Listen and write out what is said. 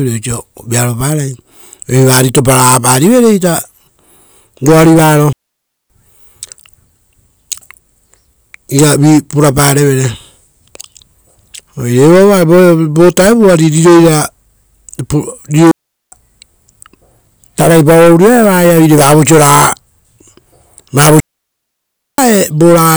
oaia vari topapa rivere ruvarua varo ruvarupato ira vi purapurapa revere. Oire vo vutao ari riroirara taraipaoro urioae vaia, uva vo vutaoia vavoraga avapae